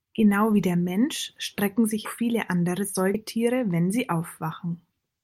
Genau wie der Mensch strecken sich viele andere Säugetiere, wenn sie aufwachen.